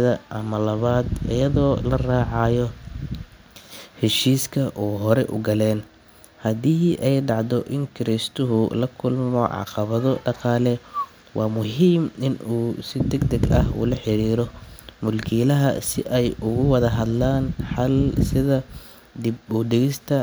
ama labaad, iyadoo la raacayo heshiiska ay horey u galeen. Haddii ay dhacdo in uu kiraystuhu la kulmo caqabado dhaqaale, waa muhiim in uu si degdeg ah ula xiriiro mulkiilaha si ay uga wada hadlaan xal, sida dib u dhigista